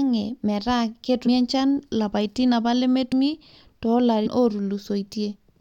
metaa ketumi enchan lapaitin apa lemetumii to larin otulusoitie